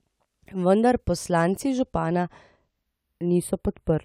Vendar poslanci župana niso podprli.